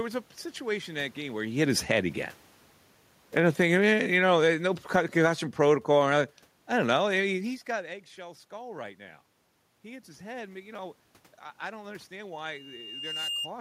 was a situation in that game where he hit his head again. And i think eh, you know, eh, no concussion protocol. Or I don't know. He's got eggshell skull right now. He hits his head. You know, I don't understand why eh, they're not